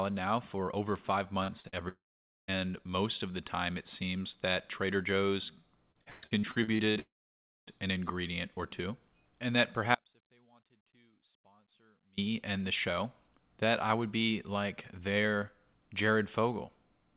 now for over five months every and most of the time it seems that Trader Joe's has contributed an ingredient or two, and that perhaps me and the show, that I would be like their Jared Fogle